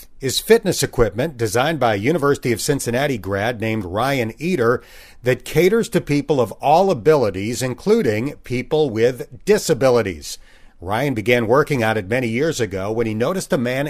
is fitness equipment designed by a University of Cincinnati grad named Ryan Eder that caters to people of all abilities, including people with disabilities. Ryan began working on it many years ago when he noticed a man